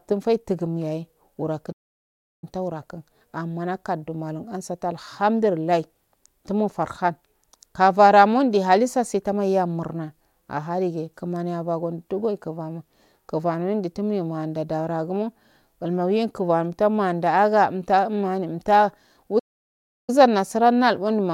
fari tugun yaye wuro kin tara kun amma nakkato malun ausatal helamdulillah tumul harfan kalara mande halisa sababan yam murna aha die kumani yabayon ndugei kuvamo kuban wendu tumendo dauro gumo buluo wuye kuvan talma ndaaga umta umani umto wuzauna suran nalbo numa